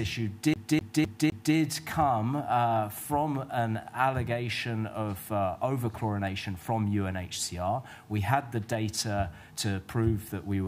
issue did come uh, from an allegation of uh, overchlorination from UNHCR. We had the data to prove that we were